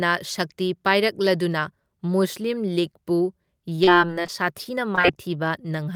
ꯁꯛꯇꯤ ꯄꯥꯏꯔꯛꯂꯗꯨꯅ ꯃꯨꯁꯂꯤꯝ ꯂꯤꯒꯄꯨ ꯌꯥꯝꯅ ꯁꯥꯊꯤꯅ ꯃꯥꯏꯊꯤꯕ